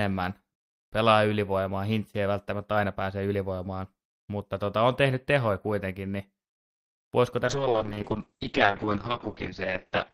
enemmän, pelaa ylivoimaa, Hintsi ei välttämättä aina pääse ylivoimaan, mutta tota, on tehnyt tehoja kuitenkin, niin voisiko tässä olla niin kuin ikään kuin hakukin se, että